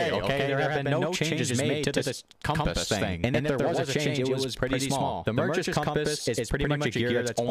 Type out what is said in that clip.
day, okay? There have been no changes made to this compass thing. And if there was a change, it was pretty small. The Murch's Compass is pretty much a gear that's